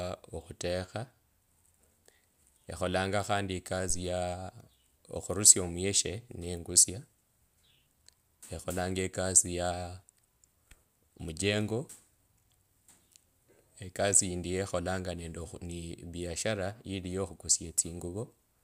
okhutekha, ekholanga khandi ekasi ya khurusia muyeshe nengusia. Ekholanga ekasi ya mujengo, ekasi yindi yekhalanga nende ni biashara yili yo khukusia tsinguvo